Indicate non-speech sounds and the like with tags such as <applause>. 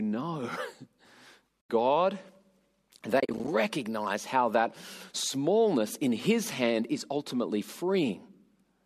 know <laughs> God, they recognize how that smallness in His hand is ultimately freeing.